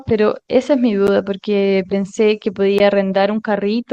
pero esa es mi duda, porque pensé que podía arrendar un carrito